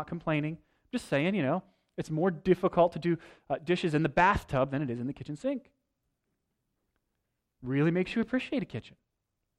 complaining. I'm just saying, you know, it's more difficult to do uh, dishes in the bathtub than it is in the kitchen sink. Really makes you appreciate a kitchen.